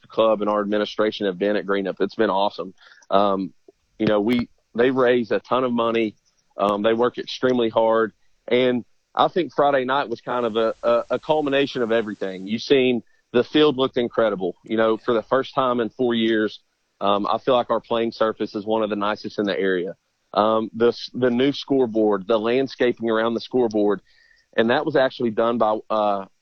club and our administration have been at Greenup. It's been awesome. Um, you know, we they raise a ton of money. Um, they work extremely hard, and I think Friday night was kind of a, a, a culmination of everything. You seen the field looked incredible. You know, for the first time in four years, um, I feel like our playing surface is one of the nicest in the area. Um, the the new scoreboard, the landscaping around the scoreboard, and that was actually done by uh,